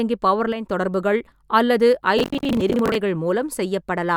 Power line தொடர்புகள் அல்லது IP நெறிமுறைகள் மூலம் செய்யப்படலாம்.